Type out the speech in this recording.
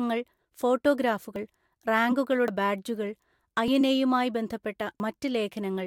ഫോട്ടോഗ്രാഫുകൾ, റാങ്കുകളുടെ ബാഡ്ജുകൾ, ഐഎൻഎയുമായി ബന്ധപ്പെട്ട മറ്റ് ലേഖനങ്ങൾ